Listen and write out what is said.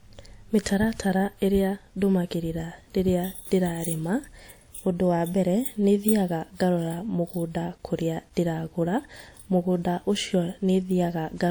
Mĩtaratara ĩrĩa ndũmagĩrĩra rĩrĩa ndĩrarĩma, ũndũ wa mbere nĩ thiaga ngarora mũgũnda kũrĩa ndĩragũra, mũgũnda ũcio nĩ thiaga